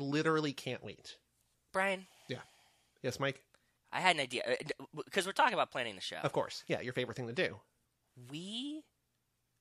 literally can't wait. Brian. Yeah. Yes, Mike. I had an idea because uh, we're talking about planning the show. Of course. Yeah, your favorite thing to do. We